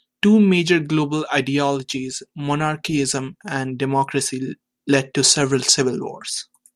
two major global ideologies, monarchism and democracy, led to several civil wars.